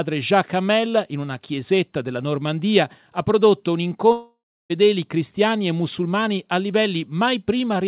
Jacques Hamel in una chiesetta della Normandia ha prodotto un incontro fedeli cristiani e musulmani a livelli mai prima